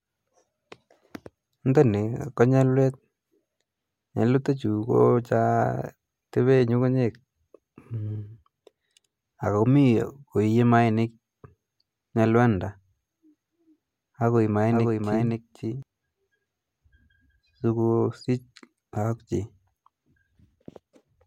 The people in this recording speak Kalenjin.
Nthani ko nyalwet ,nyalwet chutachu ko cho tepee nyukunyek akomii koiye maanik nyalwanda, kakoi ii maanik chi so kosich lakok chi